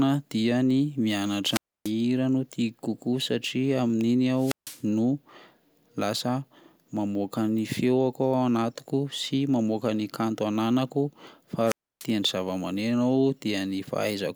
dia ny mianatra mihira no tiko kokoa satria amin'iny no lasa mamoka ny feako ao anatiko sy mamoka ny kanto ananako, fa mitendry zavamaneno aho dia ny fahaizako